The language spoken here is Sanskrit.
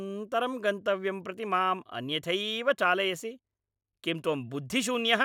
निरन्तरं गन्तव्यं प्रति मां अन्यथैव चालयसि? किं त्वं बुद्धिशून्यः?